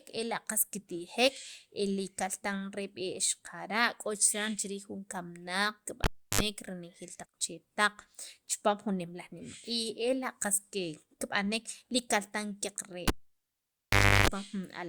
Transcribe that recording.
ela' qas kitijek e li kaltan re b'ee' xaqara' k'o chiran chiriij jun kamnaq kib'anek renejeel taq chetaq chipaam jun nemalaj nemq'iij ela qas kib'anek li kaltan kyaq re chipaam jun